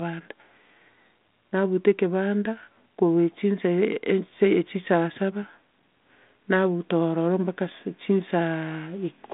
ekebanda. Nabuta ekebanda, korwa chinsa eee- ensa- echi saa saba, nabuta ororo mpaka sa- chinsaaa ikomi